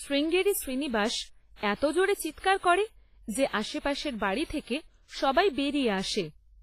শ্রীঙ্গেরি শ্রীনিবাস এত জোরে চিৎকার করে যে আশেপাশের বাড়ি থেকে সবাই বেরিয়ে আসে।